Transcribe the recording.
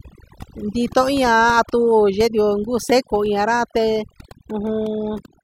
ndito iha tu yee ndioo guseco iha ra te ujun